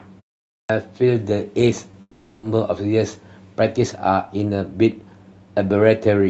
I feel that age number of years practice are in a bit arbitrary